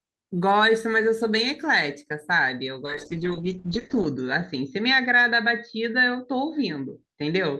Gosto, mas eu sou bem eclética, sabe? Eu gosto de ouvir de tudo. Assim, se me agrada a batida, eu tô ouvindo, entendeu?